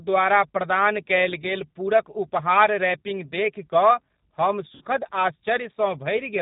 द्वारा प्रदान कयल गेल पूरक उपहार रैपिंग देखि कऽ हम सुखद आश्चर्यसँ भरि